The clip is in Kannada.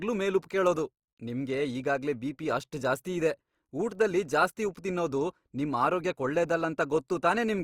ಮೇಲುಪ್ಪು ಕೇಳೋದು! ನಿಮ್ಗೆ ಈಗಾಗ್ಲೇ ಬಿ.ಪಿ. ಅಷ್ಟ್ ಜಾಸ್ತಿ ಇದೆ, ಊಟ್ದಲ್ಲಿ ಜಾಸ್ತಿ ಉಪ್ಪ್ ತಿನ್ನೋದು ನಿಮ್ ಆರೋಗ್ಯಕ್ ಒಳ್ಳೇದಲ್ಲ ಅಂತ ಗೊತ್ತು ತಾನೇ ನಿಮ್ಗೆ?!